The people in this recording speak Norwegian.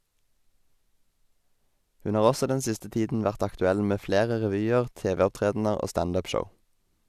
Hun har også den siste tiden vært aktuell med flere revyer, tv-opptredener og stand up-show.